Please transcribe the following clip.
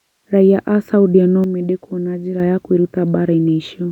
Raiya a Saudia nomende kũona njĩra ya kwĩruta mbara-inĩ icio